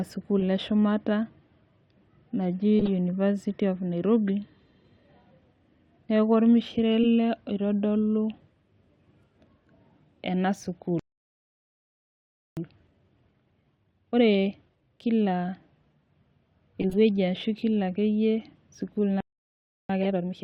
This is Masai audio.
sukuul eshumata naji university of Nairobi. neeku olmishire ele oitodolu ena sukuul. ore Kila ewueji ashu Kila akeyie sukuul naa keeta olmishire